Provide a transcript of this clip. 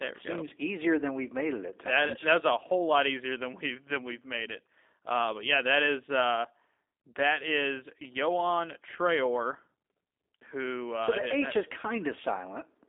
That seems go. easier than we've made it at times. That, that was a whole lot easier than we've than we've made it. Uh, but yeah, that is uh, that is Yohan Traore, who. Uh, so the H that, uh, is kind of silent.